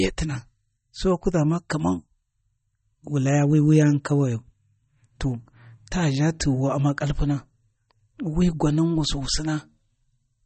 P’iyatina, Sai wa kuʒa ma kaman wu laya wi wuyani kawayu, To, ta ʒha tighuwa U’ma kalpuna, wi gwanan Wusuusina,